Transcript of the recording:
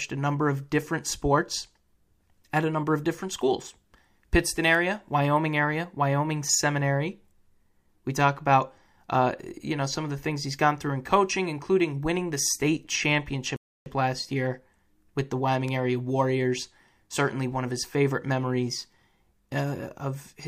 a number of different sports at a number of different schools Pittston area, Wyoming area, Wyoming Seminary. We talk about uh, you know some of the things he's gone through in coaching, including winning the state championship last year with the Wyoming area Warriors certainly one of his favorite memories uh, of his